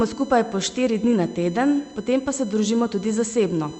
skupaj po štiri dni na teden, potem pa se družimo tudi zasebno.